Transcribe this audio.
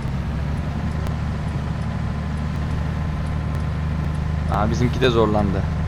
Aa, bizimki de zorlandı.